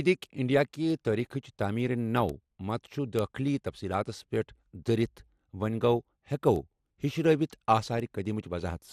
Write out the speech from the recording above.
ویدک India کہِ تاریخٕچ تعمیرِ نَو مَت چھُ دٲخلی تفصیلاتس پٮ۪ٹھ دٔرِتھ وۅں گوٚو ہیٚکو ہِشرٲوِتھ آثارَ قدیمہٕچ وضاحت